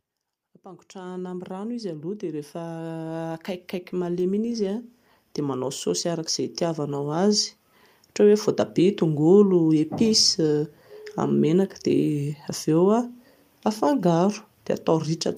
Ampangotrahina amin'ny rano izy aloha dia rehefa akaikikaiky malemy iny izy dia manao saosy arak'izay hitiavanao azy, ohatra hoe voatabia, tongolo, épices amin'ny menaka dia avy eo afangaro, dia hatao ritra